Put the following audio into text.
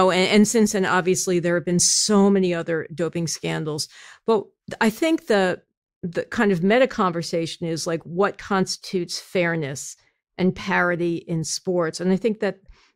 and, and, since then, obviously, there have been so many other doping scandals. But I think the the kind of meta conversation is like what constitutes fairness and parity in sports, and I think that